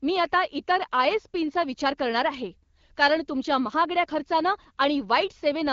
मी आता इतर आय.एस.पीं.चा विचार करणार आहे, कारण तुमच्या महागड्या खर्चानं आणि वाईट सेवेनं